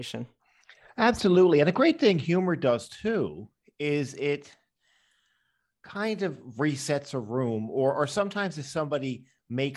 Absolutely. And a great thing humor does too is it kind of resets a room, or, or sometimes if somebody makes